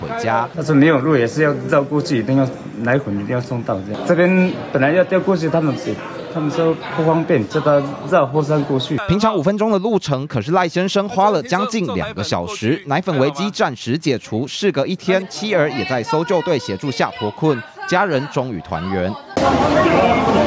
回家。他说没有路也是要绕过去，一定要奶粉一定要送到。这这边本来要调过去，他们。他们说不方便，这他绕后山过去。平常五分钟的路程，可是赖先生花了将近两个小时。奶粉危机暂时解除，事隔一天，妻儿也在搜救队协助下脱困，家人终于团圆。